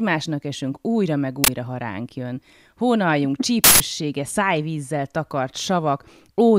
egymásnak esünk, újra meg újra ránk jön. Hónaljunk csípőssége, szájvízzel takart savak,